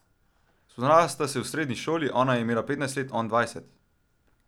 Spoznala sta se v srednji šoli, ona je imela petnajst let, on dvajset.